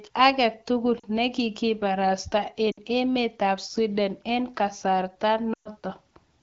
ake tugul ne kigibarasta eng emet ab sweden eng kasartanoto